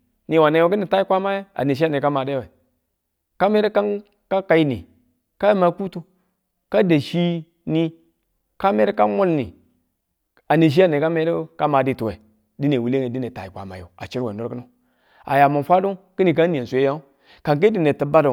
niwa newe kini tai kwamaye ane chi ane madewe, ka medu ka kai ni kama kutu ka da̱u chi ni ka medu ka mwa̱l ni a ne chi a medituywe dine wulege dine tai kwamayu a chirwe nir kinu, aya mi fwadu kini kang niyang swe yang ka dine tibadu